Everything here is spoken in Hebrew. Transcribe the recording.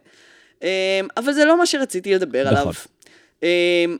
אמ, אבל זה לא מה שרציתי לדבר נכון. עליו. אמ,